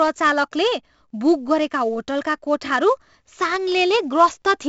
प्रचालकले book गरेका होटलका कोठाहरू साङ्लेले ग्रस्त